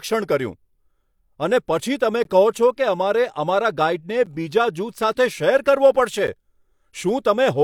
આરક્ષણ કર્યું અને પછી તમે કહો છો કે અમારે અમારા ગાઈડને બીજા જૂથ સાથે શેર કરવો પડશે. શું તમે